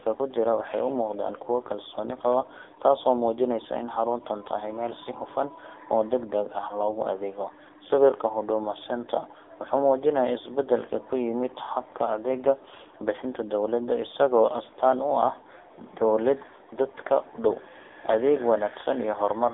ku jira waxay u muuqdaan kuwo kalsooni qaba, taasoo muujinaysa in xaruntan tahay meel si hufan oo degdeg ah loogu adeego. Sawirka Huduma Centre wuxuu muujinayaa is-beddelka ku yimid habka adeeg bixinta dowladda, isagoo astaan u ah dowlad dadka u dhow, adeeg wanaagsan, iyo horumar